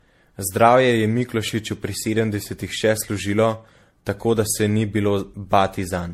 Zdravje je Miklošiču pri sedemdesetih še služilo, tako da se ni bilo bati zanj.